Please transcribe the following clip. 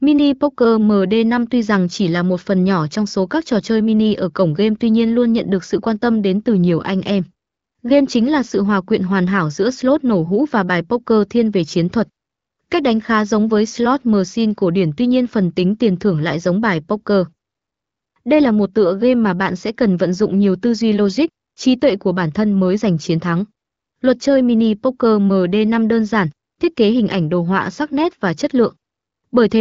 Mini Poker MD5 tuy rằng chỉ là một phần nhỏ trong số các trò chơi mini ở cổng game tuy nhiên luôn nhận được sự quan tâm đến từ nhiều anh em. Game chính là sự hòa quyện hoàn hảo giữa slot nổ hũ và bài poker thiên về chiến thuật. Cách đánh khá giống với slot machine cổ điển tuy nhiên phần tính tiền thưởng lại giống bài poker. Đây là một tựa game mà bạn sẽ cần vận dụng nhiều tư duy logic, trí tuệ của bản thân mới giành chiến thắng. Luật chơi mini poker MD5 đơn giản, thiết kế hình ảnh đồ họa sắc nét và chất lượng. Bởi thế